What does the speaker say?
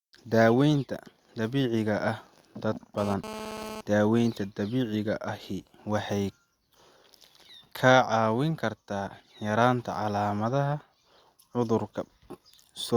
Daawaynta Dabiiciga ah Dad badan, daawaynta dabiiciga ahi waxay kaa caawin kartaa yaraynta calaamadaha cudurka